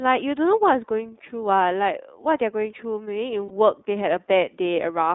like you don't know what is going through what like what their going through maybe in work they had a bad day a rough